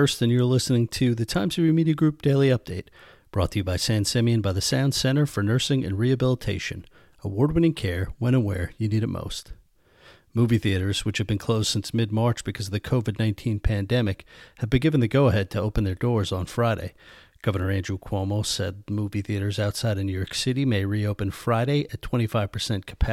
and you're listening to the Times Review Media Group Daily Update, brought to you by San Simeon by the Sound Center for Nursing and Rehabilitation. Award winning care when and where you need it most. Movie theaters, which have been closed since mid March because of the COVID 19 pandemic, have been given the go ahead to open their doors on Friday, Governor Andrew Cuomo said movie theaters outside of New York City may reopen Friday at 25%